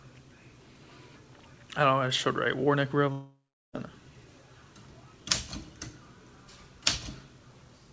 I don't know, I should write War Nickel Revolution, that?